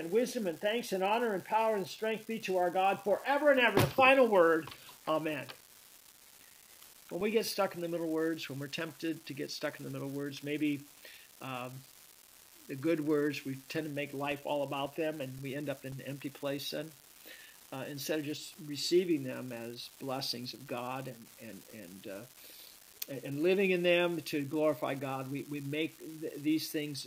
and wisdom and thanks and honor and power and strength be to our God forever and ever. The final word, Amen. When we get stuck in the middle words, when we're tempted to get stuck in the middle words, maybe um, the good words, we tend to make life all about them and we end up in an empty place then. Uh, instead of just receiving them as blessings of God and and and uh, and living in them to glorify God, we we make th- these things